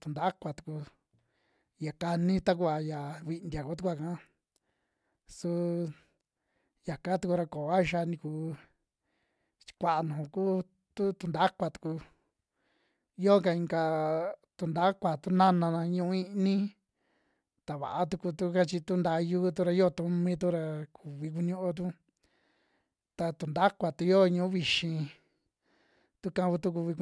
tuntakua tuku, ya kani takuva ya vintia kutukua'ka, suu yaka tuku ra kooa xia ntikuu chi kua nuju ku tu tuntakua tuku, yo'o ka inka tuntakua tu naana na ñu'u iini, ta va'a tuku tu'ka chi tu ntayu kutu ra iyo tumitu ra kuvi kuñu'uotu, ta tuntakua tu yo'o ñu'u vixii, tuka kutu kuvi